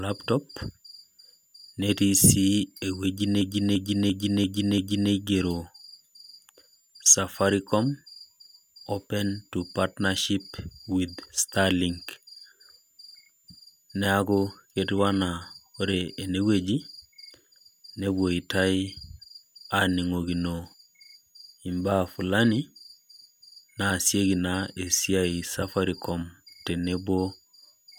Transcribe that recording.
laptop, netii si ewueji neigero Safaricom open to partnership with Starlink. Naku etiu enaa ore enewueji, nepoitai aning'okino imbaa fulani, naasieki naa esiai Safaricom tenebo